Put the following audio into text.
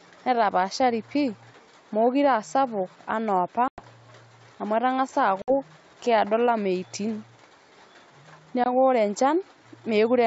netapaashari pii meekure aasapuk enaa apa amu etang`asa aaku keedo ilameyutin. Niaku ore enchan meekure